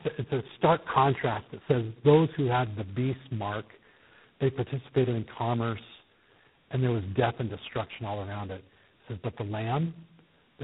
a, it's a stark contrast. It says those who had the beast mark, they participated in commerce, and there was death and destruction all around it. It says, but the lamb,